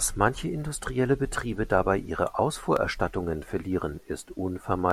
Dass manche industrielle Betriebe dabei ihre Ausfuhrerstattungen verlieren, ist unvermeidlich.